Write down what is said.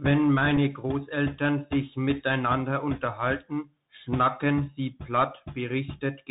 Wenn meine Großeltern sich miteinander unterhalten, schnacken sie platt, berichtet